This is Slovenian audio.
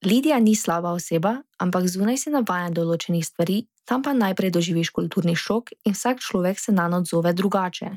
Lidija ni slaba oseba, ampak zunaj si navajen določenih stvari, tam pa najprej doživiš kulturni šok in vsak človek se nanj odzove drugače.